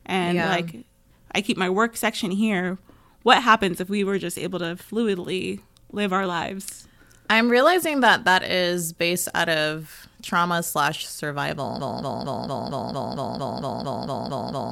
and yeah. like I keep my work section here. What happens if we were just able to fluidly live our lives. I'm realizing that that is based out of trauma slash survival. time